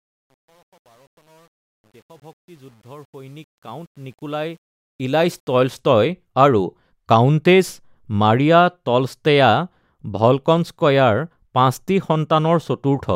১৮১২ চনৰ দেশভক্তি যুদ্ধৰ সৈনিক কাউণ্ট নিকোলাই ইলাইছ টলষ্টয় আৰু কাউণ্টেছ মাৰিয়া টলষ্টেয়া ভলকনস্কয়া ৰ পাঁচটি সন্তানৰ চতুৰ্থ।